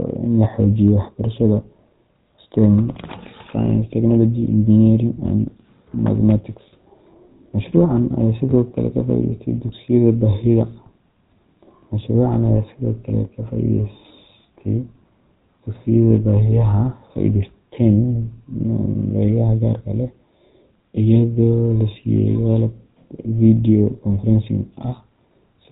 in la xoojiyo waxbarashada STEM Science, Technology, Engineering, and Mathematics. Mashruucan ayaa sidoo kale ka faa'iideysten dugsiyada baahiyaha gaarka ah leh, iyadoo la siiyay qalab video conferencing ah si